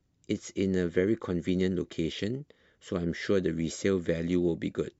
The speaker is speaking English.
it's in a very convenient location so I'm sure the resale value will be good